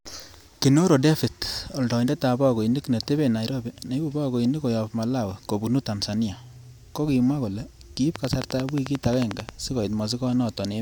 Kinoro Devit, oldoindet ab bogoinik neteben Nairobi neibu bogoinik koyob Malawi kobunu Tanzania, kokimwa kole kiib kasartab wikit agenge sikoit mosigonoton